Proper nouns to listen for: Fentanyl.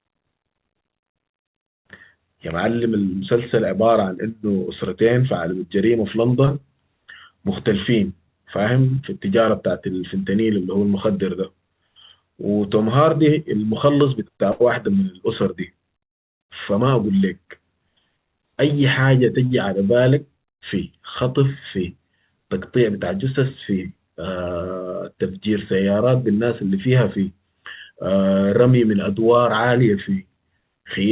يا معلم المسلسل عبارة عن انه اسرتين في عالم الجريمة في لندن مختلفين فاهم في التجارة بتاعت الفنتانيل اللي هو المخدر ده وتوم هاردي المخلص بتاع واحدة من الأسر دي فما أقول لك أي حاجة تجي على بالك في خطف في تقطيع بتاع جثث في آه تفجير سيارات بالناس اللي فيها في آه رمي من أدوار عالية في